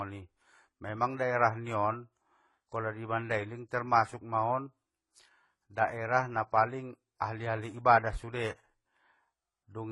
memang daerah nion, muda i mandailing termasuk ma on, daerah na paling ahli ahli ibadah sude. Dungi